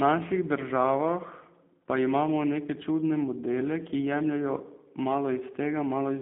naših državah pa imamo neke čudne modele, ki jemljejo malo iz tega, malo